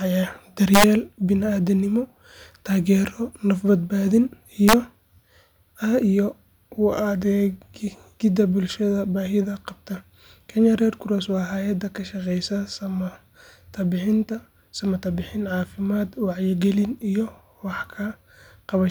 dhacaya daryeel bani’aadminimo, taageero naf badbaadin ah iyo u adeegidda bulshada baahida qabta. Kenya Red Cross waa hay’ad ka shaqeysa samatabbixin, caafimaad, wacyigelin iyo wax ka